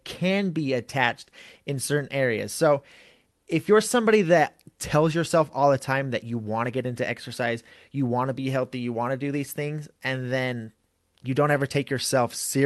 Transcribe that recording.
can be attached in certain areas. So, if you're somebody that tells yourself all the time that you want to get into exercise, you want to be healthy, you want to do these things, and then you don't ever take yourself